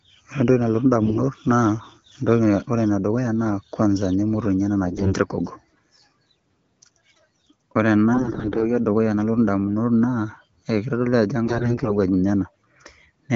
Ore entoki nalotu edamunot ore enedukuya kwanza naa emoyonyi naaji enturgugu ore entoki nalotu edamunot naa kitodolu Ajo enkare enkirowuaj ena